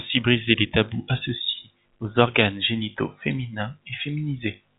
ainsi briser les tabous associés aux organes génitaux féminins et féminisés.